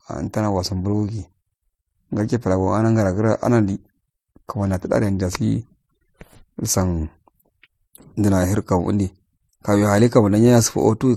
kɔ anta na wasungi wun ndan chiye para ngara gi anakɔ anadi kumani akustale ani dasi sun ndra lin kan wandi kau ye han kamo so oh tu